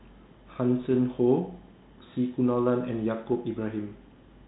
Hanson Ho C Kunalan and Yaacob Ibrahim